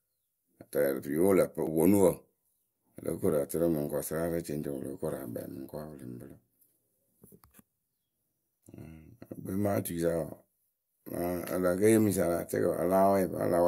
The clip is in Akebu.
O lóo koru ǝtɨnɨ mɨŋ kɔsɩrayǝ rɛ ceŋceŋ wɨ lóo koru akpɛɛ mɨŋkɔɔwe wɨ lɨŋ pɨlɨ. ekpemaatuyǝ wsa wǝǝ mɨŋ e le ke yee mɨ sa rɨ atɛɛkǝ a láa wɛɛ yɨ vǝ́ a la